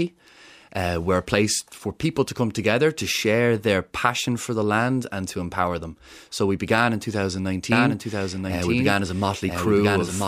uh, were a place for people to come together to share their passion for the land and to empower them. So we began in 2019. Uh, we began as a motley crew of